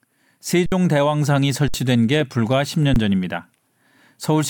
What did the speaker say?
세종대왕상이 설치된 게 불과 10년 전입니다. 서울시가